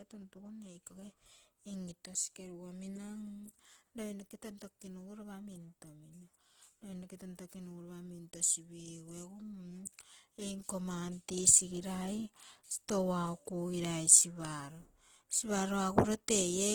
ge tuntugu mne ikoge in-itusi kerugomino loi noke tontokinugu lopa mintomino, loi noke tontokinugu lopa mintosipigu egu ei nkomma aunty sigirai store kugirai siparo, siparo aguro tei